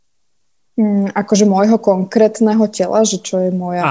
Mm, akože môjho konkrétneho tela, že čo je moja Áno,